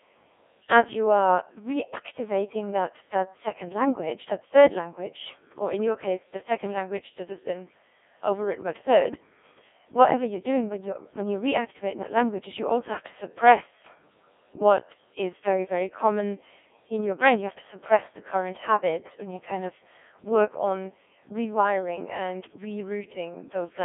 as you are reactivating that that second language, that third language, or in your case, the second language that has been overwritten by the third, whatever you're doing when you're when you're reactivating that language is you also have to suppress what is very, very common in your brain. You have to suppress the current habit and you kind of work on rewiring and rerouting those